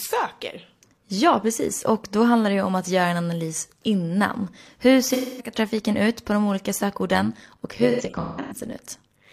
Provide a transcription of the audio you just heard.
söker. Ja, precis. Och då handlar det ju om att göra en analys innan. Hur ser sökartrafiken ut på de olika sökorden och hur ser konkurrensen ut?